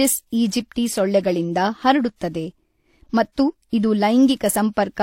Aedes aegypti ಸೊಳ್ಳೆಗಳಿಂದ ಹರಡುತ್ತದೆ ಮತ್ತು ಇದು ಲೈಂಗಿಕ ಸಂಪರ್ಕ